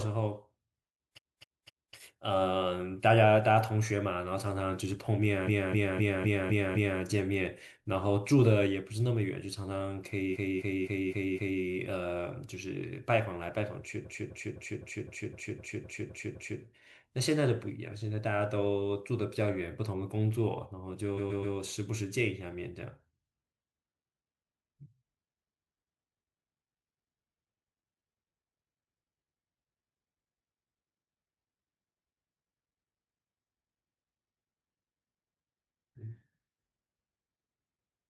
时候。嗯、大家大家同学嘛，然后常常就是碰面啊、见面，然后住的也不是那么远，就常常可以呃，就是拜访来拜访去的。那现在就不一样，现在大家都住的比较远，不同的工作，然后就时不时见一下面这样。